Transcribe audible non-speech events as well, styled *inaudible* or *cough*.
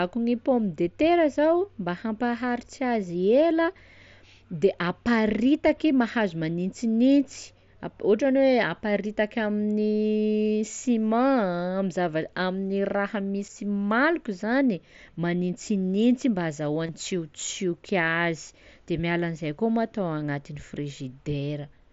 gny pomme de terra zao mba hampaharitsy azy ela de aparitaky mahazo manintsinintsy, ap- ohatra ny hoe aparitaky amin'ny *hesitation* siman, amy zava- amin'ny raha misy maloky zany, manintsinintsy mba azahoan'ny tsiotsioky azy de miala am'izay koa moa atao agnatin'ny frizidera.